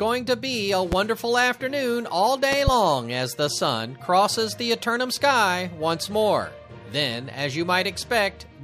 going to be a wonderful afternoon all day long as the sun crosses the Aeternum sky once more. Then, as you might expect,